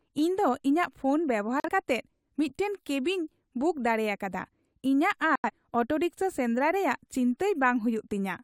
ᱤᱧ ᱫᱚ ᱤᱧᱟᱜ ᱯᱷᱳᱱ ᱵᱮᱵᱚᱦᱟᱨ ᱠᱟᱛᱮᱫ ᱢᱤᱫᱴᱟᱝ ᱠᱮᱵᱤᱧ ᱵᱩᱠ ᱫᱟᱲᱮ ᱟᱠᱟᱫᱟ ᱾ ᱤᱧᱟᱜ ᱚᱴᱳᱨᱤᱠᱥᱟ ᱥᱮᱸᱫᱨᱟᱭ ᱨᱮᱭᱟᱜ ᱪᱤᱱᱛᱟᱹᱭ ᱵᱟᱝ ᱦᱩᱭᱩᱜ ᱛᱤᱧᱟ ᱾